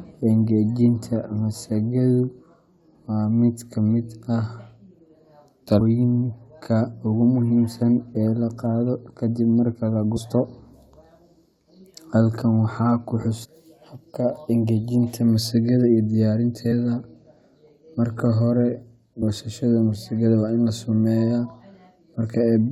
Engejinta masagadu waa mid ka mid ah talaabooyinka ugu muhiimsan ee la qaado ka dib marka la goosto. Halkan waxaa ku xusan habka engejinta masagada iyo diyaarinteeda:Marka hore, goosashada masagada waa in la sameeyaa marka ay